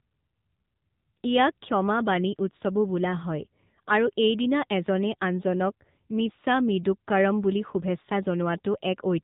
ইয়াক ক্ষমা বাণী উৎসৱো বোলা হয় আৰু এই দিনা এজনে আনজনক মিচ্ছামিদুক্কড়ম বুলি শুভেচ্ছা জনাৱাটো এক